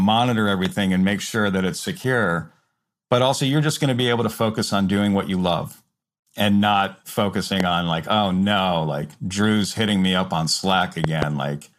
monitor everything and make sure that it's secure. But also, you're just going to be able to focus on doing what you love and not focusing on, like, oh no, like Drew's hitting me up on Slack again. Like,